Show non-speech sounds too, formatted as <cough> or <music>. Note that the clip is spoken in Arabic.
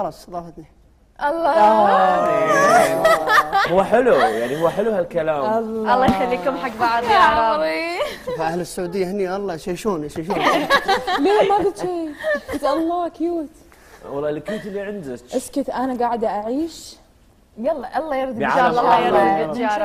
وخلاص ضافتني الله هو حلو يعني هو حلو هالكلام الله, الله يخليكم حق بعض يا عمري اهل السعوديه هني الله شيشون شيشون <laughs> ليه ما قلت شيء؟ الله كيوت والله الكيوت اللي عندك اسكت انا قاعده اعيش يلا الله يرضي ان شاء الله الله يرضي يا